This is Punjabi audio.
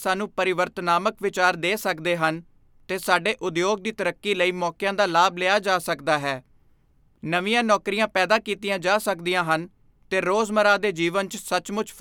ਸਾਨੂੰ ਪਰਿਵਰਤਨਾਤਮਕ ਵਿਚਾਰ ਦੇ ਸਕਦੇ ਹਨ ਤੇ ਸਾਡੇ ਉਦਯੋਗ ਦੀ ਤਰੱਕੀ ਲਈ ਮੌਕਿਆਂ ਦਾ ਲਾਭ ਲਿਆ ਜਾ ਸਕਦਾ ਹੈ, ਨਵੀਂਆਂ ਨੌਕਰੀਆਂ ਪੈਦਾ ਕੀਤੀਆਂ ਜਾ ਸਕਦੀਆਂ ਹਨ ਤੇ ਰੋਜ਼ਮੱਰਾ ਦੇ ਜੀਵਨ ਚ ਸੱਚਮੁਚ